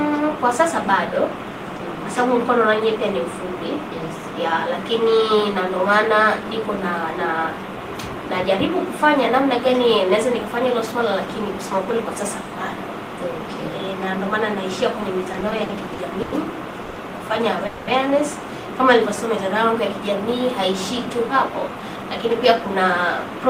kwa sasa bado mm. kwa sababu mkono wangu pia ni mfupi yes. ya lakini na ndo maana niko na na najaribu kufanya namna gani naweza nikafanya hilo swala, lakini kusema kweli kwa sasa bado okay. Eh, na ndio maana naishia kwenye mitandao ya kijamii kufanya awareness kama nilivyosema, mitandao yangu ya kijamii haishii tu hapo, lakini pia kuna